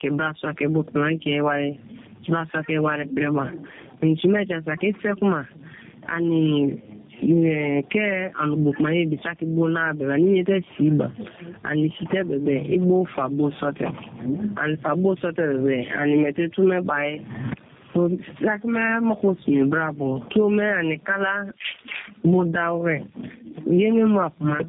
piki ke brasua ke ibu priba; i ke brasua ke i wari priba; inji me jaa saki i fe kma ani ke ani obo kuma ye ibi saki bu la be be ani inete sii ba ani sii te be ani miete toome bai saki me moku sme bra bo tuo me ani kala bu daa wer, ye me mua puma